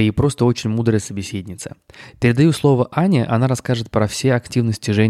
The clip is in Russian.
и просто очень мудрая собеседница. Передаю слово Ане, она расскажет про все активности Жени